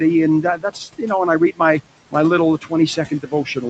and uh, that's, you know, and I read my, my little 20 second devotional